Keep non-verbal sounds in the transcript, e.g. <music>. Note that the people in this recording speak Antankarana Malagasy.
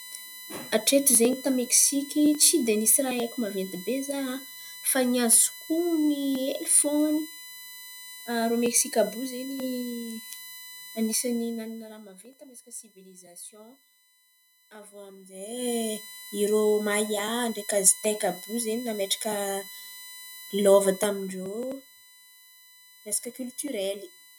hatreto izen̈y ta Meksiky tsy de misy raha aiko maventy be za, fa ny azoko honon̈o hely fo irô Meksika àby iô ze àby iô zezn̈y <hesitation> anisan̈y nanana raha maventy aminy resaka sivilizasiôn avô amizay irô mahia, ndraiky azo Aziatika àby iô zen̈y nan̈apetraka lôva tamin-drô resaka ekônômy.